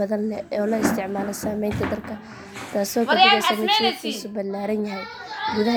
badan leh oo loo isticmaalo samaynta dharka taasoo ka dhigaysa mid suuqiisu ballaaran yahay gudaha